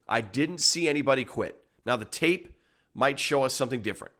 I didn't see anybody quit. Now the tape might show us something different.